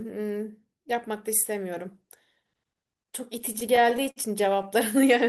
Hmm, yapmak da istemiyorum. Çok itici geldiği için cevaplarını yani